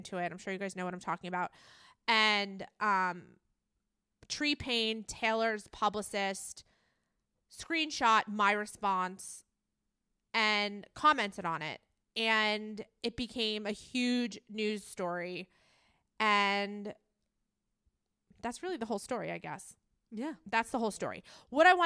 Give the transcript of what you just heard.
into it. I'm sure you guys know what I'm talking about. And um, Tree Paine Taylor's publicist, screenshot my response and commented on it. And it became a huge news story. And that's really the whole story, I guess. Yeah. That's the whole story. What I want